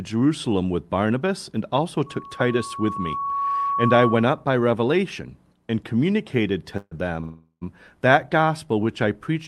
Jerusalem with Barnabas and also took Titus with me. And I went up by revelation and communicated to them that gospel which I preached